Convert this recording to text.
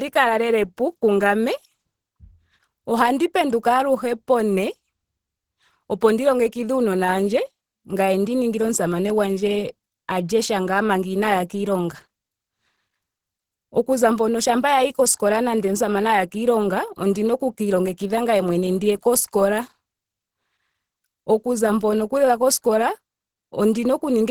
kala lela epu kungame. Ohandi penduka aluhe po ne. opo ndi longekidhe aanona wandje. ngame ndi ningile omusamane gwandje a lye sha ngaa manga inaaya kiilonga. Okuza mpono shampa yayi koskola nande omusamane aya kiilonga. ondina oku ka ilongekidha ngame mwene ndiye koskola. Okuza mpono okuza koskola ondina okuninga